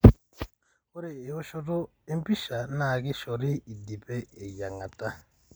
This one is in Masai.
ore eoshoto empisha na kishori indipe eyiangata,